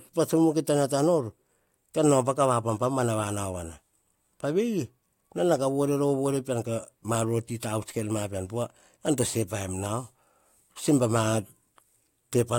ka na ka vore, vore pean, ka mar voti tavuts ka ma pean. Po wa e yian to se paim nau simba ma te pana